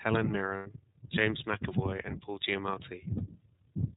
Helen Mirren, James McAvoy, and Paul Giamatti.